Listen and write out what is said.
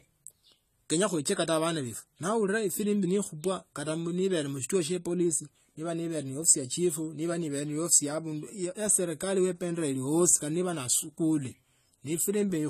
kenya kuekie bana befwe nabaulina efirumbi nikhupwa kata nibele mshituo shya polisi nibe ni ofisi ya chifo niba nibele niofisi ya abandu ya serikali ye ebendera eli osi kata nibe ni askuli ne efirimbi